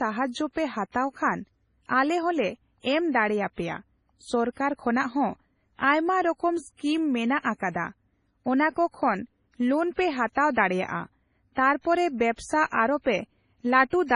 ᱥᱟᱦᱟᱡᱡᱚ ᱯᱮ ᱦᱟᱛᱟᱣ ᱠᱷᱟᱱ, ᱟᱞᱮ ᱦᱚᱸᱞᱮ ᱮᱢ ᱫᱟᱲᱮᱣᱟᱯᱮᱭᱟ᱾ ᱥᱚᱨᱠᱟᱨ ᱠᱷᱚᱱᱟᱜ ᱦᱚᱸ ᱟᱭᱢᱟ ᱨᱚᱠᱚᱢ ᱥᱠᱤᱢ ᱢᱮᱱᱟᱜ ᱠᱟᱫᱟ, ᱚᱱᱟᱠᱚ ᱠᱷᱚᱱ ᱞᱳᱱ ᱯᱮ ᱦᱟᱛᱟᱣ ᱫᱟᱲᱮᱣᱟᱜᱼᱟ᱾ ᱛᱟᱨᱯᱚᱨᱮ ᱵᱮᱵᱥᱟ ᱟᱨᱚᱯᱮ ᱞᱟᱹᱴᱩ